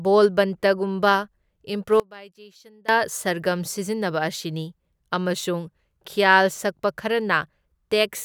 ꯕꯣꯜꯕꯟꯇꯒꯨꯝꯕ ꯏꯝꯄ꯭ꯔꯣꯚꯥꯏꯖꯦꯁꯟꯗ ꯁꯔꯒꯝ ꯁꯤꯖꯤꯟꯅꯕ ꯑꯁꯤꯅꯤ ꯑꯃꯁꯨꯡ ꯈ꯭ꯌꯥꯜ ꯁꯛꯄ ꯈꯔꯅ ꯇꯦꯛꯁꯀꯤ